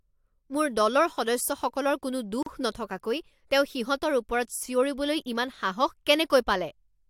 মোৰ দলৰ সদস্যসকলৰ কোনো দোষ নথকাকৈ তেওঁ সিহঁতৰ ওপৰত চিঞৰিবলৈ ইমান সাহস কেনেকৈ পালে!